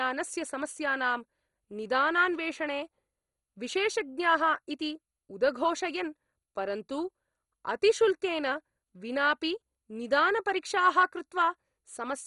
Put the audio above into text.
कार्यानस्य समस्यानां निदानान्वेषणे विशेषज्ञाः इति उदघोषयन् परन्तु अतिशुल्केन विनापि निदानपरीक्षाः कृत्वा समस्यां